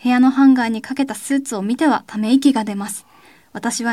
部屋のハンガーにかけたスーツを見てはため息が出ます私は